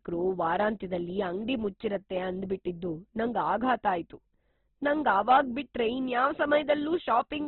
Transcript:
ವಾರಾಂತ್ಯದಲ್ಲಿ ಅಂಗ್ಡಿ ಮುಚ್ಚಿರತ್ತೆ ಅಂದ್ಬಿಟಿದ್ದು ನಂಗ್‌ ಆಘಾತ ಆಯ್ತು! ನಂಗ್‌ ಅವಾಗ್‌ ಬಿಟ್ರೆ ಇನ್ಯಾವ್‌ ಸಮಯ್ದಲ್ಲೂ ಷಾಪಿಂಗ್‌ಗೆ